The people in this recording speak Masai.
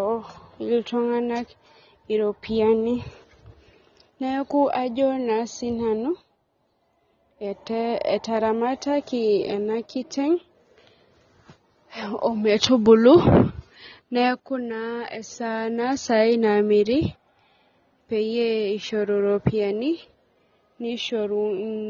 iltung'anak iropiyiani. Neeku ajo naaa sinanu etaramataki ena kiteng' ometubulu, neeku naa esaa naa sai namiri, peyie ishoru ropiyiani, nishoru